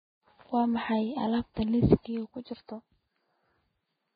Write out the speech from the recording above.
waa maxay alaabta liiskayga ku jira